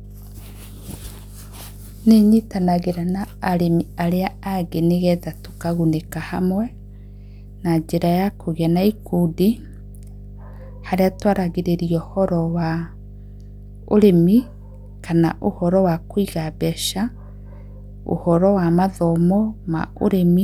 Nĩ nyitanagĩra na arĩmi arĩa angĩ nĩgetha tũkagunĩka hamwe na njĩra ya kũgĩa na ikundi, harĩa twaragĩrĩria ũhoro wa arĩmi kana ũhoro wa kũiga mbeca, ũhoro wa mathomo ma ũrĩmi